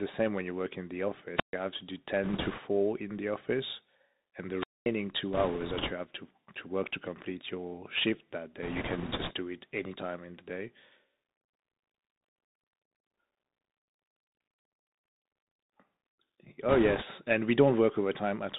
the same when you work in the office. You have to do 10 to 4 in the office, and the remaining two hours that you have to, to work to complete your shift that day, you can just do it anytime in the day. Oh, yes. And we don't work overtime at